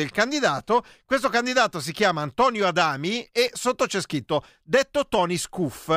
del candidato, questo candidato si chiama Antonio Adami e sotto c'è scritto detto Tony Scuff.